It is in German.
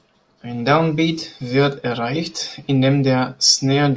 Ein "Downbeat" wird erreicht, indem der Snare